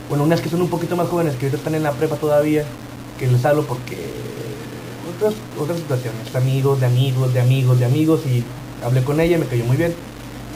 bueno, unas que son un poquito más jóvenes, que ahorita están en la prepa todavía, que les hablo porque eh, otras, otras situaciones, amigos, de amigos, de amigos, de amigos, y hablé con ella, y me cayó muy bien.